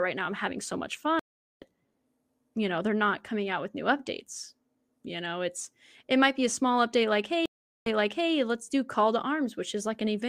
right now I'm having so much fun, you know, they're not coming out with new updates. You know, it's it might be a small update like, hey, let's do call to arms, which is like an event